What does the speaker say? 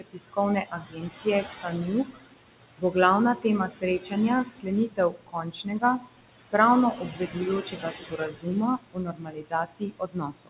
tiskovne agencije Tanjug bo glavna tema srečanja sklenitev končnega, pravno obvezujočega sporazuma o normalizaciji odnosov.